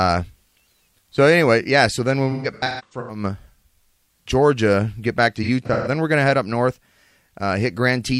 uh, so anyway, yeah. So then when we get back from Georgia, get back to Utah, then we're gonna head up north, uh, hit Grand